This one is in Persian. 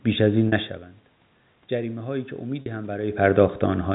بیش از این نشوند جریمه هایی که امیدی هم برای پرداخت آنها